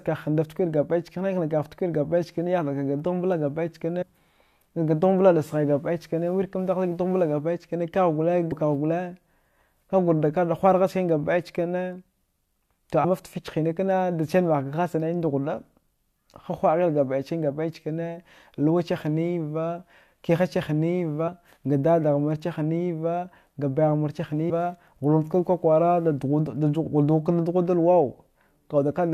Kagh handaftwir gabɗai chikine yahdgharkaga dughmbla gabɗai chikine kaga dughblada sghai gamɗai chikine wirkamda hazga dughmbla gabɗai chikine kagh gole kagh gole kagurda kada huwargha gamɗai cikine to amma ftafich. hinakana dachamimaghka haschanai ndughlaɗ huɗaghil gabɗai chkingabɗai chkine luwachi hniva kihachi hniva ga dadaghmurchi hniva gabayaghmurchi hniva wurawodkada kwakwara dazulawadkada dughuda luwaw kawaddakada